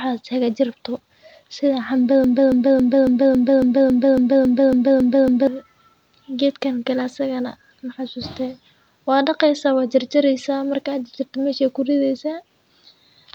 waxaad hagaajin rabto sidha cambad oo gedkan kale asagana maxasuuste waad daqeysa wad jarjareysa markad jarjarto mesh aad kuridheysa.